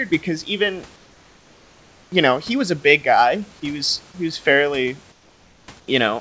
because even you know, he was a big guy. He was he was fairly you know,